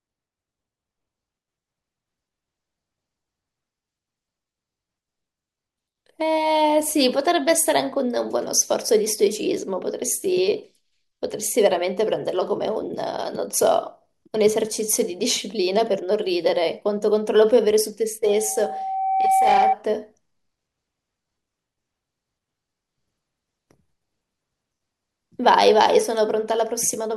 Eh sì, potrebbe essere anche un, un buono sforzo di stoicismo, potresti, potresti veramente prenderlo come un, eh, non so, un esercizio di disciplina per non ridere, quanto controllo puoi avere su te stesso. Esatto. Vai, vai, sono pronta alla prossima